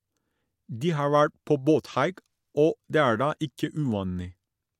De har vært på båthaik, og det er da ikke uvanlig.